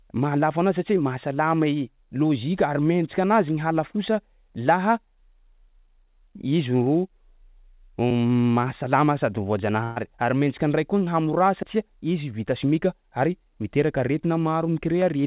mahalafo anazy satsia mahasalama i, lôjika ary mendrika anazy ny halafosa laha izy ro mahasalama sady voajanahary ary mendrika an'ny raiky koa gny hamora azy satsia izy vita simika ary miteraka aretina maro, mi-créer